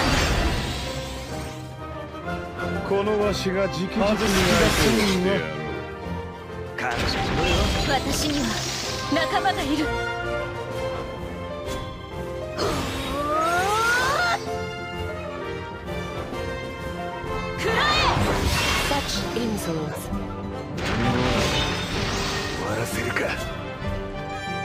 番このわしが直々にやって感謝しろよ私には仲間がいる souls. Hmm. How do you